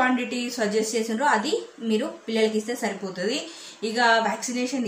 quantity suggest చేసినారో అది మీరు పిల్లలకి ఇస్తే సరిపోతుంది ఇక వ్యాక్సినేషన్